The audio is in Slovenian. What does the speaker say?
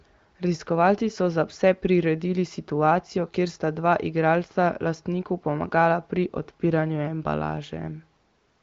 Raziskovalci so za pse priredili situacijo, kjer sta dva igralca lastniku pomagala pri odpiranju embalaže.